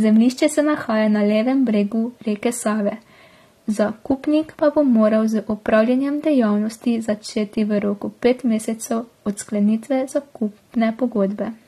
Zemljišče se nahaja na levem bregu reke Save, zakupnik pa bo moral z opravljanjem dejavnosti začeti v roku pet mesecev od sklenitve zakupne pogodbe.